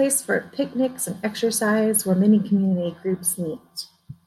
place for picnics and exercise, where many community groups meet.